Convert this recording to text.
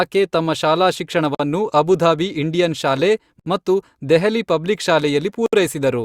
ಆಕೆ ತಮ್ಮ ಶಾಲಾ ಶಿಕ್ಷಣವನ್ನು ಅಬು ಧಾಬಿ ಇಂಡಿಯನ್ ಶಾಲೆ ಮತ್ತು ದೆಹಲಿ ಪಬ್ಲಿಕ್ ಶಾಲೆಯಲ್ಲಿ ಪೂರೈಸಿದರು.